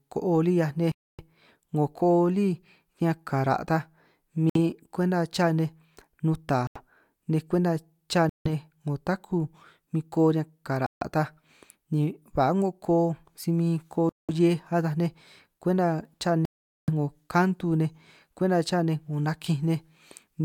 koo lí 'hiaj nej 'ngo koo lí riñan kara' ta min kwenta cha nej nuta nej, kwenta cha nej 'ngo taku min koo riñan kara' ta, ni ba a'ngo koo si min koo hiej ataj nej kwenta cha nej 'ngo kantu nej, kwenta cha nej 'ngo nakinj nej